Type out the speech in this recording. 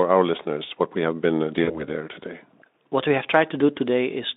our listeners what we have been uh, dealing here today? What we have tried to do today is